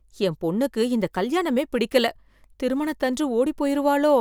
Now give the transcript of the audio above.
என் பொண்ணுக்கு இந்த கல்யாணமே பிடிக்கல திருமணத்து அன்று ஓடி போயிருவாளோ